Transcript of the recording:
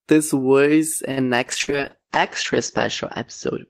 this was an extra, extra special episode,